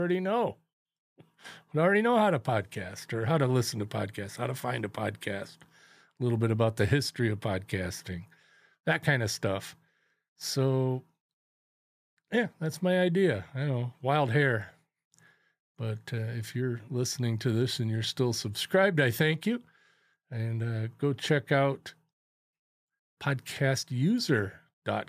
already know. I already know how to podcast or how to listen to podcasts, how to find a podcast, a little bit about the history of podcasting, that kind of stuff. So, yeah, that's my idea. I know, wild hair. But uh, if you're listening to this and you're still subscribed, I thank you. And uh, go check out podcastuser.com.